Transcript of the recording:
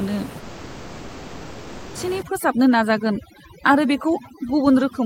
मोनो। साबसिनै फोसाबनो नाजागोन आरो बेखौ गुबुन रोखोमै